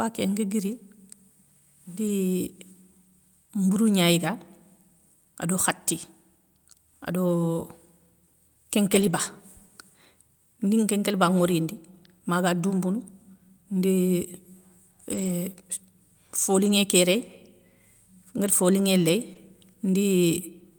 ké nga guiri, ndi mbourou gna yiga ado khati ado kinkéliba, ndi nkinkéliba nworindi maga doumbounou. ndi euuhh folinŋé ké rey, nguéri folinŋé ley, ndi